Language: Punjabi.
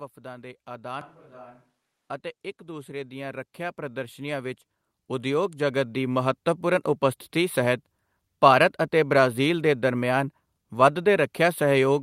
ਵਫ਼ਦਾਂ ਦੇ ਅਦਾਨ ਪ੍ਰਦਾਨ ਅਤੇ ਇੱਕ ਦੂਸਰੇ ਦੀਆਂ ਰੱਖਿਆ ਪ੍ਰਦਰਸ਼ਨੀਆਂ ਵਿੱਚ ਉਦਯੋਗ ਜਗਤ ਦੀ ਮਹੱਤਵਪੂਰਨ ਉਪਸਥਿਤੀ ਸਹਿਤ ਭਾਰਤ ਅਤੇ ਬ੍ਰਾਜ਼ੀਲ ਦੇ ਦਰਮਿਆਨ ਵਧਦੇ ਰੱਖਿਆ ਸਹਿਯੋਗ